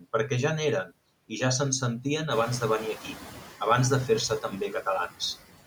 perquè ja n'eren i ja se'n sentien abans de venir aquí, abans de fer-se també catalans.